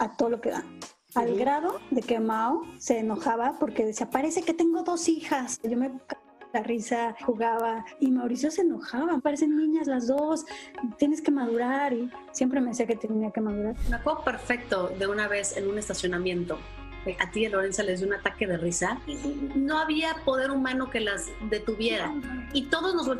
a todo lo que da. Al grado de que Mao se enojaba porque decía, parece que tengo dos hijas. Yo me la risa, jugaba y Mauricio se enojaba, parecen niñas las dos, tienes que madurar y siempre me decía que tenía que madurar. Me acuerdo perfecto de una vez en un estacionamiento a ti y a Lorenza les dio un ataque de risa. No había poder humano que las detuviera. Y todos nos